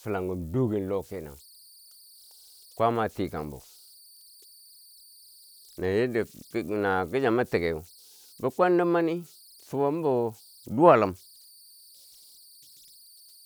filango dogen lo kenen kwaama a tikan bo, nawo ki chan ma ti keu, be kwando mani fubumbo duwa lum